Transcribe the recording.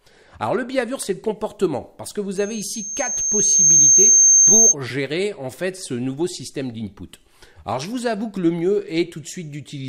Alors le behavior, c'est le comportement, parce que vous avez ici quatre possibilités pour gérer en fait ce nouveau système d'input. Alors je vous avoue que le mieux est tout de suite d'utiliser